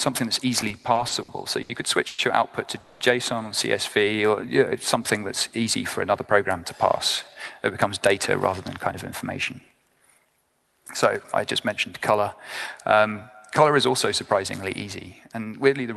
something that's easily passable. So you could switch your output to JSON, CSV, or you know, something that's easy for another program to pass. It becomes data rather than kind of information. So I just mentioned color. Um, color is also surprisingly easy. And weirdly, the